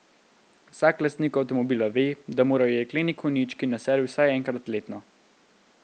Vsak lastnik avtomobila ve, da morajo jekleni konjički na servis vsaj enkrat letno.